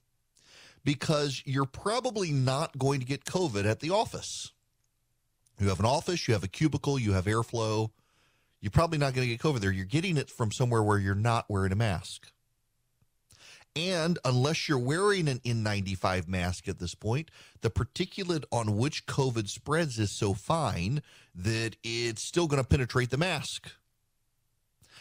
Because you're probably not going to get COVID at the office. You have an office, you have a cubicle, you have airflow. You're probably not going to get COVID there. You're getting it from somewhere where you're not wearing a mask. And unless you're wearing an N95 mask at this point, the particulate on which COVID spreads is so fine that it's still going to penetrate the mask.